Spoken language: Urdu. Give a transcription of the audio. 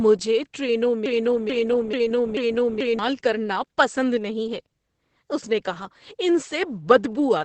مجھے ٹرینوں میں استعمال کرنا پسند نہیں ہے، اس نے کہا، "ان سے بدبو